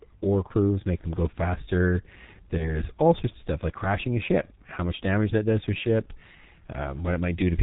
oar crews, make them go faster. There's all sorts of stuff like crashing a ship, how much damage that does to a ship, um, what it might do to